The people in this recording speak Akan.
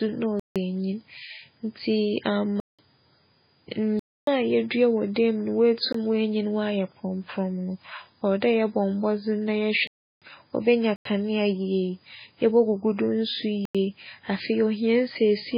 na ͻdze enyin ntsi ama ndzɛmba yedua wͻ dan mu etum enyin ayɛ prͻmprͻm no, ͻwͻ dɛ yɛbͻ mbͻdzen na yɛhwɛ obenya kanea yie, yebogugu do nsu yie, afei ohia nsiesie